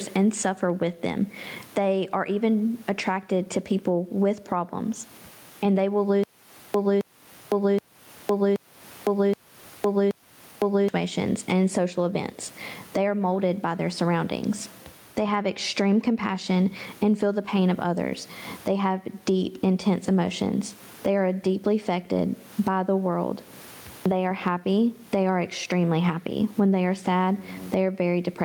and suffer with them. They are even attracted to people with problems, and they will lose situations, and social events. They are molded by their surroundings. They have extreme compassion and feel the pain of others. They have deep, intense emotions. They are deeply affected by the world. They are happy, they are extremely happy. When they are sad, they are very